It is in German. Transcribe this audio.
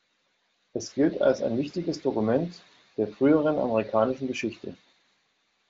Es gilt als ein wichtiges Dokument der frühen amerikanischen Geschichte.